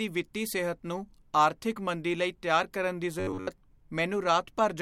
ਵਿੱਤੀ ਸਿਹਤ ਨੂੰ ਆਰਥਿਕ ਮੰਦੀ ਲਈ ਤਿਆਰ ਕਰਨ ਦੀ ਜ਼ਰੂਰਤ ਮੈਨੂੰ ਰਾਤ ਭਰ